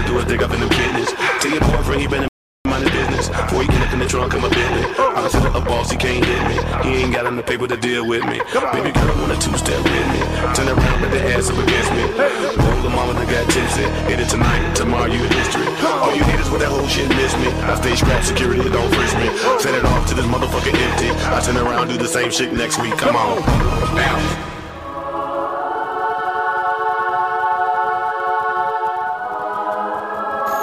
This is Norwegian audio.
do is dig up in the business. Tell your boyfriend he better mind his business. Before he get up in the trunk I'ma my Bentley. I done set up a boss, he can't hit me. He ain't got enough paper to deal with me. Baby girl wanna two-step with me. Turn around, with the ass up against me. Boy, mama done got tipsy. Hit it tonight, tomorrow you in history. All you need is that whole shit miss me. I stay strapped, security don't frisk me. Send it off to this motherfucker empty. I turn around, do the same shit next week. Come on. Now